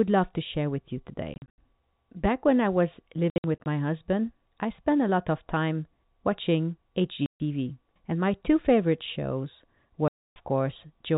would love to share with you today. Back when I was living with my husband, I spent a lot of time watching HGTV. And my two favorite shows were, of course,